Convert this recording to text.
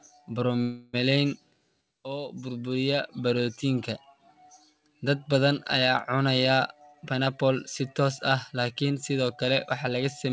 dadbadan aya cunaya waxaa laga